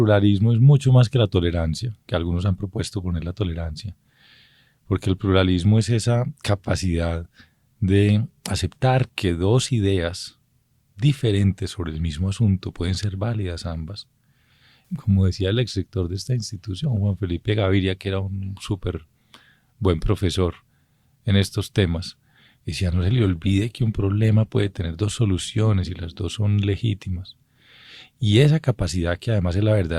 pluralismo es mucho más que la tolerancia, que algunos han propuesto poner la tolerancia. Porque el pluralismo es esa capacidad de aceptar que dos ideas diferentes sobre el mismo asunto pueden ser válidas ambas. Como decía el ex rector de esta institución, Juan Felipe Gaviria, que era un súper buen profesor en estos temas, Decía, no se le olvide que un problema puede tener dos soluciones y las dos son legítimas. Y esa capacidad que además es la verdadera